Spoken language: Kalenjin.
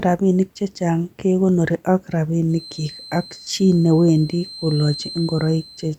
rabinik chechang' kegonori ak rabinik kyik ak chi newendi kolochi ingoroik c